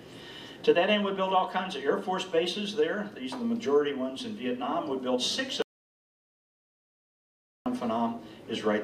To that end, we built all kinds of Air Force bases there. These are the majority ones in Vietnam. We built six Phanom is right